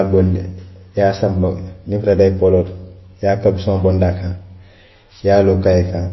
bondi, i ye a sanba niŋ i futata ekooloo to, i ye a kapusoŋo bondi a kaŋ, i ye a loo kayee kaŋ,